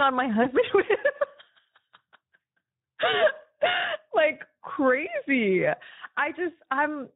on my husband with? like crazy. I just I'm